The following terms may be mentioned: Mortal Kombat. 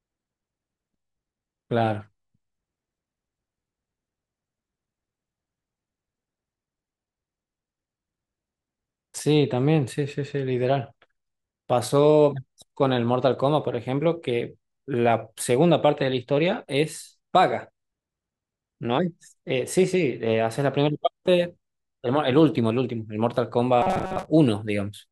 claro. Sí, también, sí, sí, sí, literal. Pasó con el Mortal Kombat, por ejemplo, que la segunda parte de la historia es paga, ¿no? es? Eh, sí, sí, eh, haces la primera parte, el, mo- el último, el último, el Mortal Kombat uno, digamos.